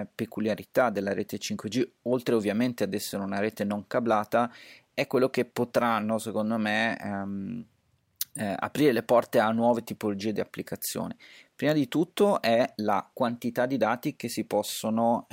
peculiarità della rete 5G, oltre ovviamente ad essere una rete non cablata, è quello che potranno, secondo me, um, aprire le porte a nuove tipologie di applicazioni. Prima di tutto è la quantità di dati che si possono